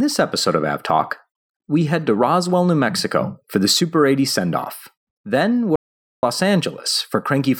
this episode of AvTalk, we head to Roswell, New Mexico for the Super 80 send off. Then we're Los Angeles for Cranky